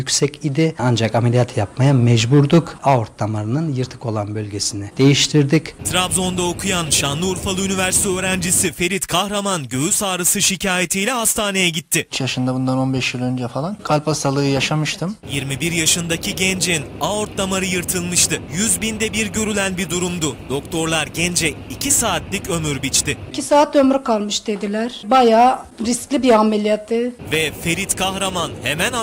yüksek idi. Ancak ameliyat yapmaya mecburduk. Aort damarının yırtık olan bölgesini değiştirdik. Trabzon'da okuyan Şanlıurfalı Üniversite öğrencisi Ferit Kahraman göğüs ağrısı şikayetiyle hastanede hastaneye gitti. 3 yaşında bundan 15 yıl önce falan kalp hastalığı yaşamıştım. 21 yaşındaki gencin aort damarı yırtılmıştı. 100 binde bir görülen bir durumdu. Doktorlar gence 2 saatlik ömür biçti. 2 saat ömür kalmış dediler. Bayağı riskli bir ameliyattı. Ve Ferit Kahraman hemen